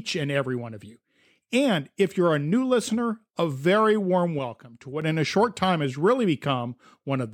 and every one of you. And if you're a new listener, a very warm welcome to what in a short time has really become one of